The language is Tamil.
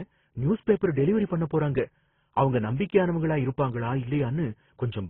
நியூஸ்பேப்பர் டெலிவெரி பண்ணப் போறாங்க, அவங்க நம்பிக்கையானவங்களா இருப்பாங்களா இல்லையானு கொஞ்சம்